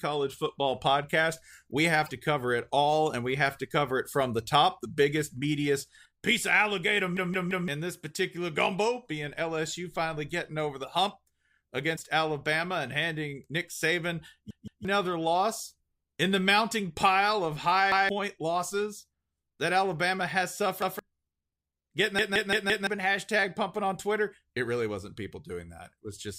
college football podcast, we have to cover it all and we have to cover it from the top, the biggest, meatiest piece of alligator meat in this particular gumbo being LSU finally getting over the hump against Alabama and handing Nick Saban yet another loss in the mounting pile of high point losses that Alabama has suffered. Getting that fire Saban hashtag pumping on Twitter. It really wasn't people doing that. It was just